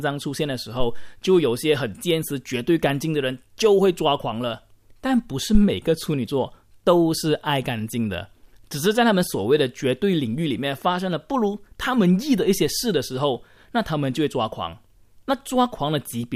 脏出现的时候，就有些很坚持绝对干净的人就会抓狂了。但不是每个处女座都是爱干净的，只是在他们所谓的绝对领域里面发生了不如他们意的一些事的时候，那他们就会抓狂。那抓狂的级别